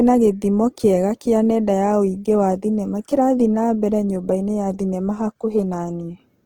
gĩthimo kĩega kia nenda ya ũigi wa thinema kĩrathiĩ na mbere nyũmba-inĩ ya thinema hakuhĩ na niĩ .